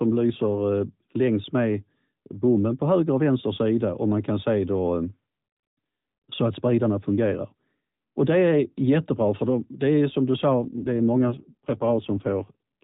som lyser eh, längs med bommen på höger och vänster sida och man kan se då eh, så att spridarna fungerar. Och det är jättebra för de, det är som du sa, det är många preparat som får